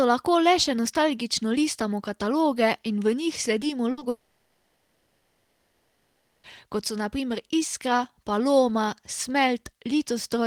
lahko le še nostalgično listamo kataloge in v njih sledimo logotipom kot so na primer Iskra, Paloma, Smelt, Litostroj